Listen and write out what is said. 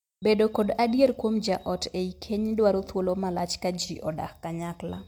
Bedo kod adier kuom jaot ei keny dwaro thuolo malach ka jii odak kanyakla.